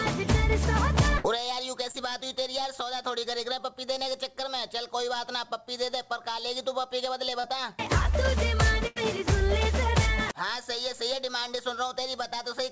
अरे यार यू कैसी बात हुई तेरी यार सौदा थोड़ी करेगी रहा पप्पी देने के चक्कर में चल कोई बात ना पप्पी दे दे पर का लेगी तू पप्पी के बदले बता हाँ, सही है सही है डिमांड सुन रहा हूँ तेरी बता तो सही